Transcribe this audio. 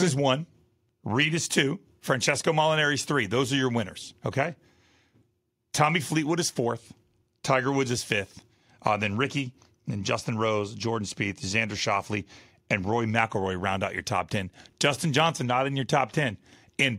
right. is one, Reed is two, Francesco Molinari is three. Those are your winners. Okay. Tommy Fleetwood is fourth, Tiger Woods is fifth, uh, then Rickie, then Justin Rose, Jordan Spieth, Xander Schauffele, and Rory McIlroy round out your top ten. Justin Johnson not in your top ten in